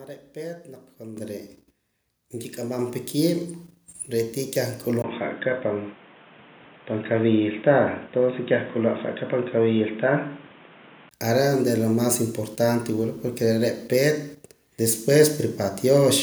re' peet naak cuando re' nkiq'amaampa qiib' re' tii kah k'ulumja qa pan kawiilta entonce kah k'ulumju qa pan kawiilta are' donde lo más importante wila porque re' re' peet despues pan rupaat tiyoox